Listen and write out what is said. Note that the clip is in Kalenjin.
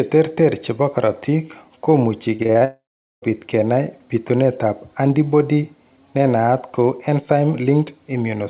cheterter chebo korotik komuchi keyai sikobit kenai bitunetab antibody nenaat kou enzyme linked